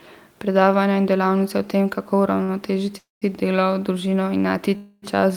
Predavanja in delavnice o tem, kako uravnotežiti delo, družino in najti čas